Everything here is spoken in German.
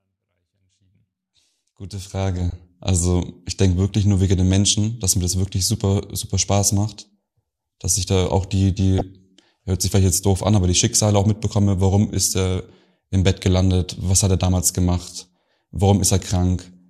Bereich entschieden? Gute Frage. Also ich denke wirklich nur wegen den Menschen, dass mir das wirklich super, super Spaß macht dass ich da auch die, die, hört sich vielleicht jetzt doof an, aber die Schicksale auch mitbekomme, warum ist er im Bett gelandet, was hat er damals gemacht, warum ist er krank,